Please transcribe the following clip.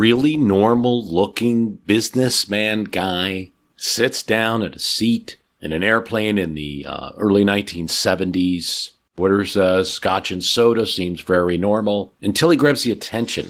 really normal looking businessman guy sits down at a seat in an airplane in the uh, early 1970s, orders a uh, scotch and soda, seems very normal, until he grabs the attention